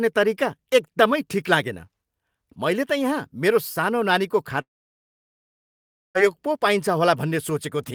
तरिका एकदमै ठिक लागेन। मैले त यहाँ मेरो सानो नानीको खाता सहयोग पो पाइन्छ होला भन्ने सोचेको